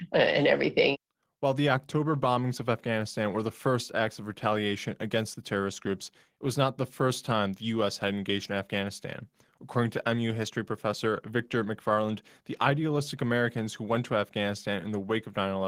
uh, and everything. While the October bombings of Afghanistan were the first acts of retaliation against the terrorist groups, it was not the first time the U.S. had engaged in Afghanistan. According to MU history professor Victor McFarland, the idealistic Americans who went to Afghanistan in the wake of 9